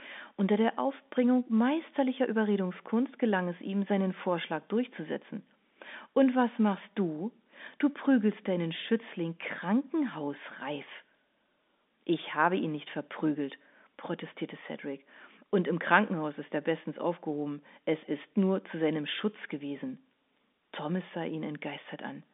Unter der Aufbringung meisterlicher Überredungskunst gelang es ihm, seinen Vorschlag durchzusetzen. Und was machst du? Du prügelst deinen Schützling krankenhausreif. Ich habe ihn nicht verprügelt, protestierte Cedric. Und im Krankenhaus ist er bestens aufgehoben. Es ist nur zu seinem Schutz gewesen. Thomas sah ihn entgeistert an.